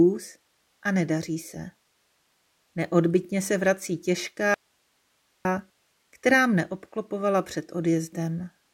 vůz a nedaří se. Neodbytně se vrací těžká, mlha, která mne obklopovala před odjezdem.